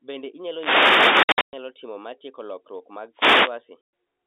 Bende inyalo nyisa yore mage ma wanyalo timo ma tieko lokruok mag kor lwasi